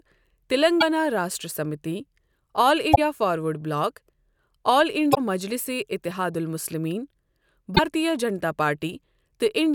Telangana Rashtra Samithi, All India Forward Bloc, All India مجلِسہِ Ittehad al Muslimeen, Bharatiya Janata Party تہٕ